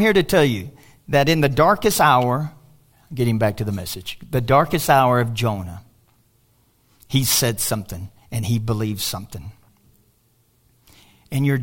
here to tell you that in the darkest hour, getting back to the message, the darkest hour of Jonah, he said something and he believed something. In your